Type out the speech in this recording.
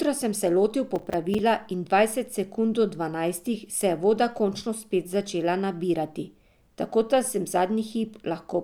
sem se lotil popravila in dvajset sekund do dvanajstih se je voda končno spet začela nabirati, tako da sem zadnji hip lahko